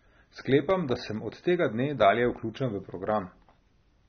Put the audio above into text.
Sklepam, da sem od tega dne dalje vključen v program.